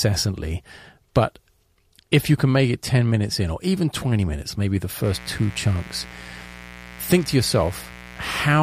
incessantly. But if you can make it 10 minutes in, or even 20 minutes, maybe the first two chunks, think to yourself, how